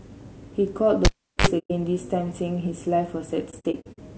he called the again this time saying his life was at stake